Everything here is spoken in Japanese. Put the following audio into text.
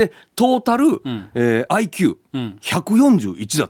でトータル、うん、えー、IQ141 だっ